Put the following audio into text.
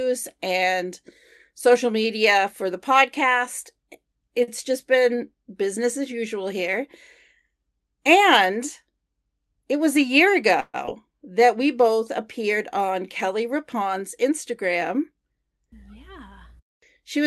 and social media for the podcast. It's just been business as usual here. And it was a year ago that we both appeared on Kelly Rapon's Instagram. Yeah. She